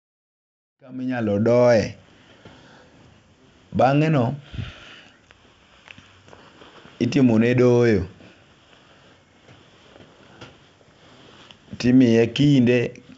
malo mo bet kama inyalo doye, bangeno itimone doyo, to imiye kinde